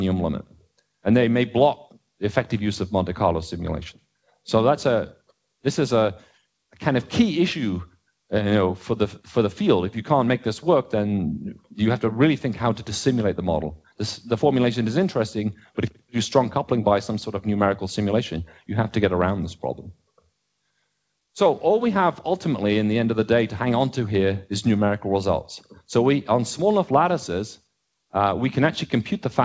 limit. And they may block the effective use of Monte Carlo simulation. So that's a, this is a kind of key issue uh, you know, for, the, for the field. If you can't make this work, then you have to really think how to simulate the model. This, the formulation is interesting, but if you do strong coupling by some sort of numerical simulation, you have to get around this problem. So all we have ultimately in the end of the day to hang on to here is numerical results. So we, on small enough lattices, uh, we can actually compute the